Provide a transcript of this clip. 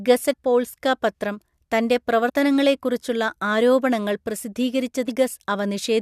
Gazzetta Polska പത്രം തന്‍റെ പ്രവർത്തനങ്ങളെക്കുറിച്ചുള്ള ആരോപണങ്ങൾ പ്രസിദ്ധീകരിച്ചതിന് വീൽഗസ് അവ നിഷേധിച്ചു.